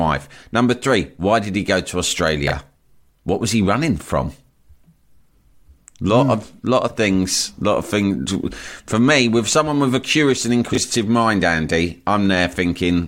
wife. Number three, why did he go to Australia? What was he running from? Lot mm. of lot of things, lot of things. For me, with someone with a curious and inquisitive mind, Andy, I'm there thinking,